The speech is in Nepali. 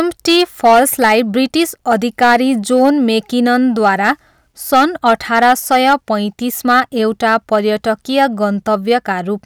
केम्प्टी फल्सलाई ब्रिटिस अधिकारी जोन मेकिननद्वारा सन् अठार सय पैँतिसमा एउटा पर्यटकीय गन्तव्यका रूपमा